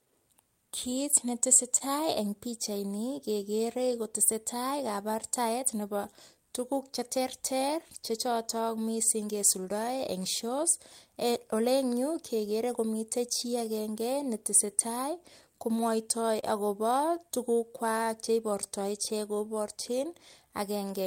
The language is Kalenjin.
Kiit ne tesetai eng pichaini kekere kotesetai kabartaet nebo tukuk che terter che chotok mising kesuldoe eng shows, ole engyu kekere komitei chi akenge netesetai komwoitoi akobo tukukwak cheibortoi ichek koborchin, akenge